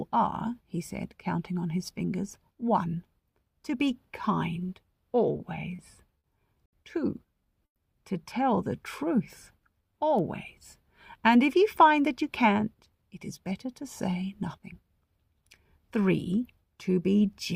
are, he said, counting on his fingers, 1. To be kind, always. 2. To tell the truth, always. And if you find that you can't, it is better to say nothing. Three, to be